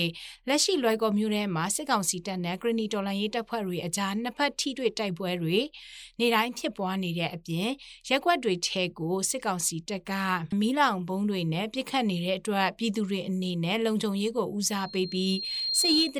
်လက်ရှိလွိုင်ကော်မြို့ထဲမှာစစ်ကောင်စီတပ်နဲ့ဂရင်းနီတော်လှန်ရေးတပ်ဖွဲ့တွေအကြားနှစ်ဖက်ထိတွေ့တိုက်ပွဲတွေနေတိုင်းဖြစ်ပွားနေတဲ့အပြင်ရက်ွက်တွေထဲကိုစစ်ကောင်စီတပ်ကမီးလောင်ဘုံတွေနဲ့ပြစ်ခတ်နေတဲ့အတွက်ပြည်သူတွေအနေနဲ့လုံခြုံရေးကိုဦးစားကြားပေးပြီးစစ်ရေးသ